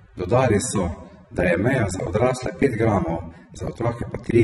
Dodali so, da je meja za odrasle pet gramov, za otroke pa trije